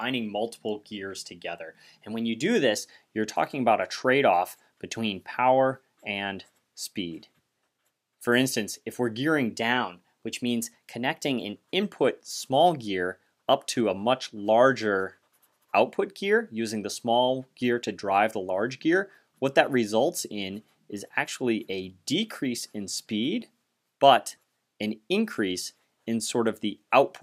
multiple gears together. And when you do this, you're talking about a trade-off between power and speed. For instance, if we're gearing down, which means connecting an input small gear up to a much larger output gear, using the small gear to drive the large gear, what that results in is actually a decrease in speed, but an increase in sort of the output